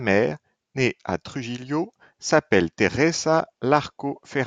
mère, née à Trujillo, s'appelle Teresa Larco